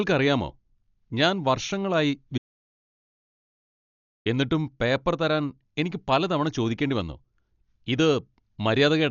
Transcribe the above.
നിങ്ങൾക്കറിയാമോ, ഞാൻ വർഷങ്ങളായി എന്നിട്ടും പേപ്പർ തരാൻ എനിക്ക് പലതവണ ചോദിക്കേണ്ടി വന്നു. ഇത് മര്യാദകേടാ.